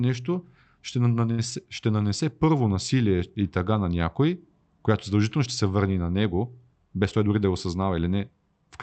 нещо, ще нанесе, ще нанесе първо насилие и тъга на някой, която задължително ще се върне на него, без той дори да я осъзнава или не. В